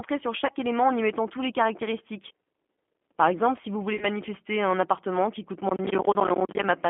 sur chaque élément en y mettant tous les caractéristiques. Par exemple, si vous voulez manifester un appartement qui coûte moins de 1000 euros dans le 11e à